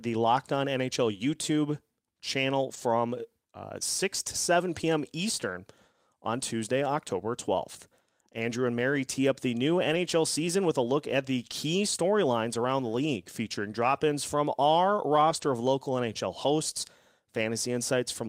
the Locked On NHL YouTube channel from uh, 6 to 7 p.m. Eastern on Tuesday, October 12th. Andrew and Mary tee up the new NHL season with a look at the key storylines around the league, featuring drop ins from our roster of local NHL hosts, fantasy insights from